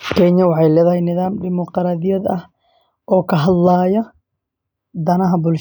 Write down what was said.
Kenya waxay leedahay nidaam dimuqraadi ah oo ka hadlaya danaha bulshada.